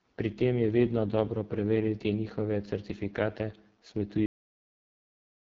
Pri tem je vedno dobro preveriti njihove certifikate, svetuje